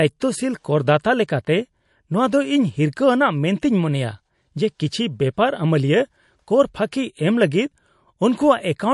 ᱫᱟᱭᱤᱛᱛᱚᱥᱤᱞ ᱠᱚᱨᱫᱟᱛᱟ ᱞᱮᱠᱟᱛᱮ, ᱱᱚᱶᱟ ᱫᱚ ᱤᱧ ᱦᱤᱨᱠᱷᱟᱹ ᱟᱱᱟᱜ ᱢᱮᱱᱛᱮᱧ ᱢᱚᱱᱮᱭᱟ ᱡᱮ ᱠᱤᱪᱷᱤ ᱵᱮᱯᱟᱨ ᱟᱹᱢᱟᱹᱞᱤᱭᱟᱹ ᱠᱚᱨ ᱯᱷᱟᱹᱠᱤ ᱮᱢ ᱞᱟᱹᱜᱤᱫ ᱩᱱᱠᱚᱣᱟᱜ ᱮᱹᱠᱟᱣᱩᱱᱴ